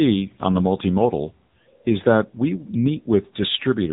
B on the multimodal is that we meet with distributors